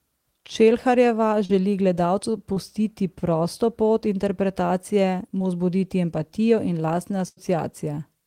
Čelharjeva želi gledalcu pustiti prosto pot interpretacije, mu vzbuditi empatijo in lastne asociacije.